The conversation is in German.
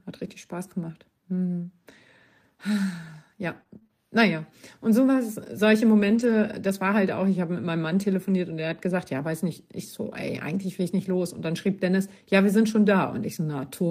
hat richtig Spaß gemacht. Hm. Ja, naja, und sowas, solche Momente, das war halt auch, ich habe mit meinem Mann telefoniert und er hat gesagt, ja, weiß nicht, ich so, ey, eigentlich will ich nicht los. Und dann schrieb Dennis, ja, wir sind schon da. Und ich so, na